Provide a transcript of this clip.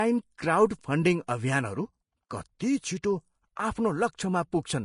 crowd funding अभियानहरू कति छिटो आफ्नो लक्ष्यमा पुग्छन्